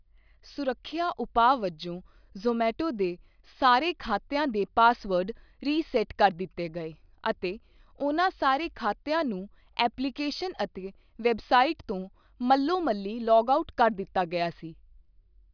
ਸੁਰੱਖਿਆ ਉਪਾਅ ਵਜੋਂ ਜੋਮੈਟੋ ਦੇ ਸਾਰੇ ਖਾਤਿਆਂ ਦੇ ਪਾਸਵਰਡ ਰੀਸੈੱਟ ਕਰ ਦਿੱਤੇ ਗਏ ਅਤੇ ਉਹਨਾਂ ਸਾਰੇ ਖਾਤਿਆਂ ਨੂੰ ਐਪਲੀਕੇਸ਼ਨ ਅਤੇ ਵੈੱਬਸਾਈਟ ਤੋਂ ਮੱਲੋਮੱਲੀ ਲੌਗਆਊਟ ਕਰ ਦਿੱਤਾ ਗਿਆ ਸੀ।